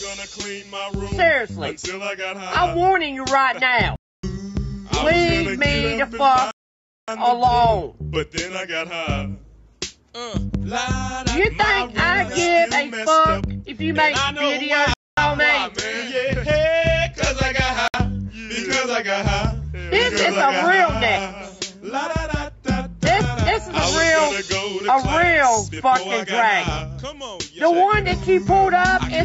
Seriously. I'm warning you right now. Leave me the fuck alone. But then I got high. Uh. you think I give a fuck if you make videos on me? cause I got high. Because I got high. This is a real nigga. This, this is a real, a real fucking drag. On, the one that you pulled up is